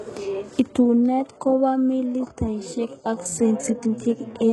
Etunet kobee mililitaishek ak sentimitaishek